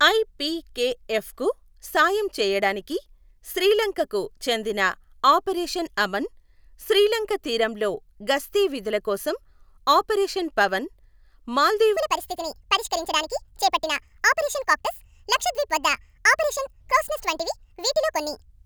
ఐపీకేఎఫ్కు సాయం చేయడానికి శ్రీలంకకు చెందిన ఆపరేషన్ అమన్, శ్రీలంక తీరంలో గస్తీ విధుల కోసం ఆపరేషన్ పవన్, మాల్దీవుల పరిస్థితిని పరిష్కరించడానికి చేపట్టిన ఆపరేషన్ కాక్టస్, లక్షద్వీప్ వద్ద ఆపరేషన్ క్రోస్నెస్ట్ వంటివి వీటిలో కొన్ని.